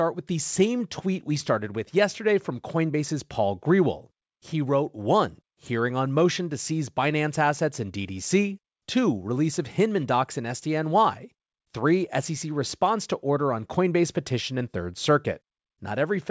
start with the same tweet we started with yesterday from Coinbase's Paul Grewal. He wrote one, hearing on motion to seize Binance assets in DDC, two, release of Hinman docs in SDNY, three, SEC response to order on Coinbase petition in Third Circuit. Not every